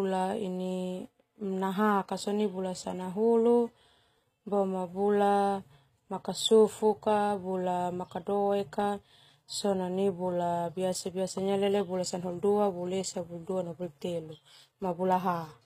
nahak ka sona nai bula sanahulu, boma bula makasufuk, bula makadoek, nai bula sana hulu dua, bula esa dua telu ha.